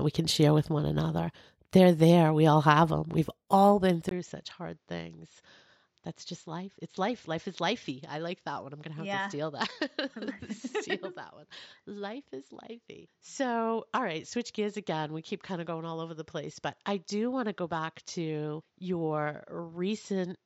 we can share with one another. They're there. We all have them. We've all been through such hard things that's just life. It's life. Life is lifey. I like that one. I'm going to have yeah. to steal that. steal that one. Life is lifey. So, all right, switch gears again. We keep kind of going all over the place, but I do want to go back to your recent,